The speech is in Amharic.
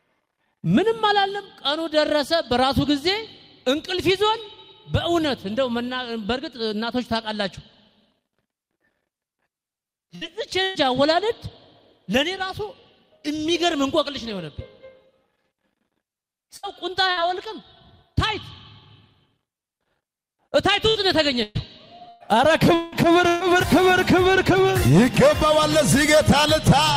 ምንም አላለም። ቀኑ ደረሰ። በራሱ ጊዜ እንቅልፍ ይዞን በእውነት እንደው በእርግጥ እናቶች ታውቃላችሁ የዚች ልጅ አወላለድ ለእኔ ራሱ የሚገርም እንቆቅልሽ ነው የሆነብኝ። ሰው ቁንጣ አያወልቅም። ታይት እታይት ውስጥ ነው የተገኘችው። አረ ክብር ክብር ክብር ክብር ክብር ክብር ይገባዋል ለዚህ ጌታ ለታ